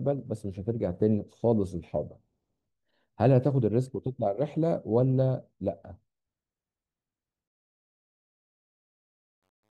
بس مش هترجع تاني خالص للحاضر هل هتاخد الريسك وتطلع الرحلة ولا لا هتروح